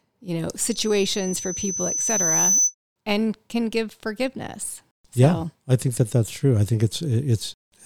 you know, situations, for people, etc., and can give forgiveness. So. Yeah, I think that that's true. I think it's it's